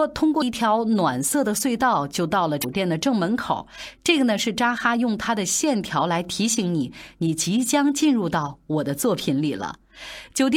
通过一条暖色的隧道就到了店的正门口。这个呢是扎哈用他的线条来提醒你，你即将进入到我的作品里了。酒店